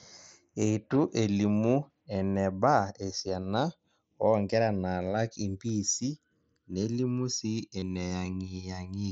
Eitu elimu enebaa esiana oonkera naalak impiisi nelimu sii eneyang'iyang'ieki.